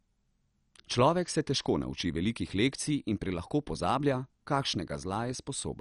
Človek se težko nauči velikih lekcij in prelahko pozablja, kakšnega zla je sposoben.